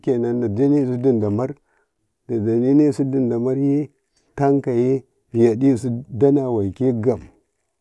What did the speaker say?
na janesu didamar na janesu didamarye takaye yaɗi su danawake gam